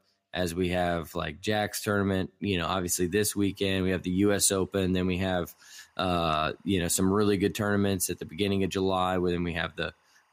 as we have like Jack's tournament, you know, obviously this weekend we have the US Open, then we have uh, you know, some really good tournaments at the beginning of July. Where then we have the